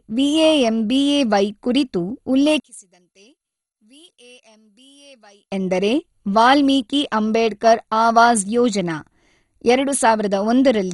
VAMBAY ಕುರಿತು ಉಲ್ಲೇಖಿಸಿದಂತೆ V A M B A Y ಎಂದರೆ ವಾಲ್ಮೀಕಿ ಅಂಬೇಡ್ಕರ್ ಆವಾಸ್ ಯೋಜನಾ ೨೦೦೧ ರಲ್ಲಿ